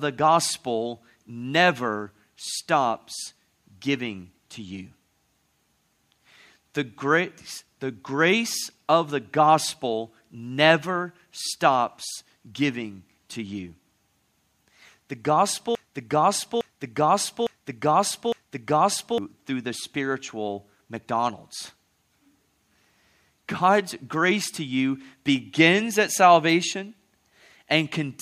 the gospel never stops giving to you. The grace, the grace of the gospel never stops giving to you. The gospel through through the spiritual McDonald's. God's grace to you begins at salvation and